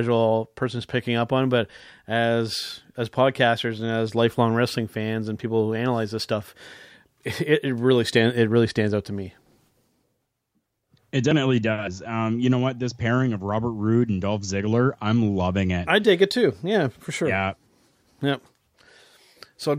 casual person is picking up on, but as as podcasters and as lifelong wrestling fans and people who analyze this stuff, it, it really stand it really stands out to me. It definitely does. Um, you know what? This pairing of Robert Roode and Dolph Ziggler, I'm loving it. I dig it too. Yeah, for sure. Yeah. Yep. So